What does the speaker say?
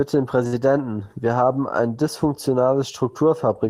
bitte den Präsidenten, wir haben ein dysfunktionales Strukturfabrikat